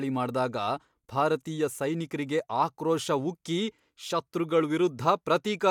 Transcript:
ಮಾಡ್ದಾಗ ಭಾರತೀಯ ಸೈನಿಕ್ರಿಗೆ ಆಕ್ರೋಶ ಉಕ್ಕಿ ಶತ್ರುಗಳ್ ವಿರುದ್ಧ ಪ್ರತೀಕಾರ